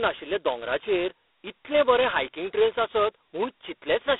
आशिल्ल्या दोंगरांचेर इतले बरें हायकिंग ट्रेल्स आसत म्हूण चिंतलेंच